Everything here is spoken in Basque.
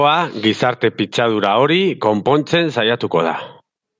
gizarte pitzadura hori konpontzen saiatuko da.